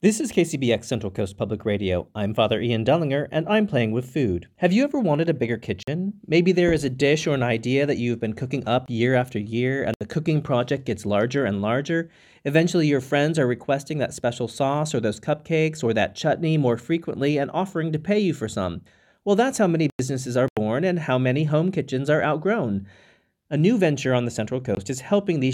This is KCBX Central Coast Public Radio. I'm Father Ian Delinger, and I'm playing with food. Have you ever wanted a bigger kitchen? Maybe there is a dish or an idea that you've been cooking up year after year, and the cooking project gets larger and larger. Eventually, your friends are requesting that special sauce or those cupcakes or that chutney more frequently and offering to pay you for some. Well, that's how many businesses are born and how many home kitchens are outgrown. A new venture on the Central Coast is helping these